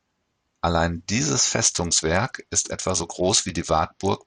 Allein dieses Festungswerk ist etwa so groß wie die Wartburg